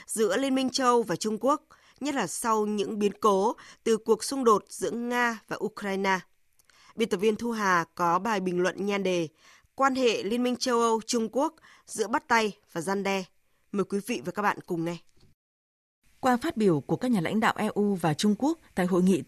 giữa Liên minh châu Âu và Trung Quốc, nhất là sau những biến cố từ cuộc xung đột giữa Nga và Ukraine. Biên tập viên Thu Hà có bài bình luận nhan đề quan hệ Liên minh châu Âu Trung Quốc giữa bắt tay và gian đe. Mời quý vị và các bạn cùng nghe. Qua phát biểu của các nhà lãnh đạo EU và Trung Quốc tại hội nghị